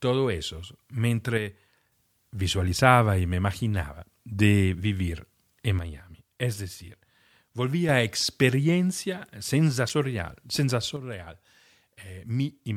todo eso mientras visualizaba y me imaginaba de vivir en Miami. Es decir, volvía a experiencia sensorial, sensorial eh, mi